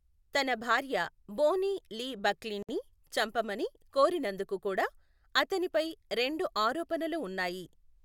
తన భార్య Bonnie Lee బక్లీని చంపమని కోరినందుకు కూడా అతనిపై రెండు ఆరోపణలు ఉన్నాయి.